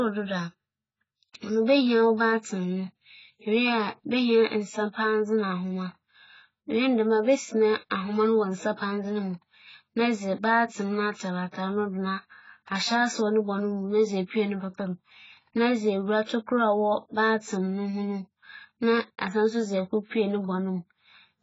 dze etu a, adze a meyɛ nye dɛ mohwehwɛ pandze na ahoma a medze bɛpam. Na ahoma no ͻwͻ dɛ n'ahosu nye m'atar no n'ahosu so kͻ. Dɛm ntsi muwie no dɛm a, mefaa adze no na mohwɛ no mu ntokura a wͻabobͻ no na medze wura mu mpɛn